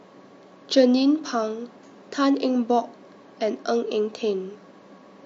Jernnine Pang Tan Eng Bock and Ng Eng Teng